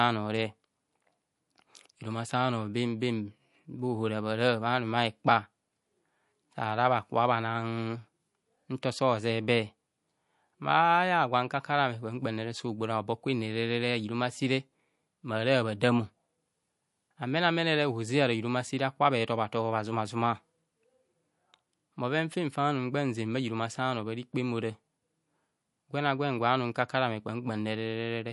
masahonore hirumasaanor ben ben bhohora habhara bhabuma hekpa sahara bha kubho bhanagg ntoso zebe mma aya gwan ka karame kpan kpanere sogba ora hobo kwenerere hirumasire mara habha damo ameneomenere ozeoro hirumasire aka bheto bhato bhazuma zuma bhoven fen fa anum mgba zen ma hiru masa no bharikpe ora gwena gwen gwa num nkakarame kpam kpam re